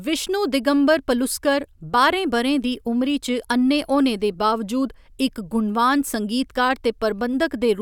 विष्णु दिगंबर पलुस्कर बाह्‌रें ब'रें दी उमरी च अ'न्ने होने दे बावजूद इक गुणवान संगीतकार ते प्रबंधक दे